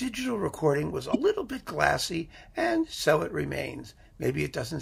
digital recording was little bit glassy, and so it remains. Maybe it doesn't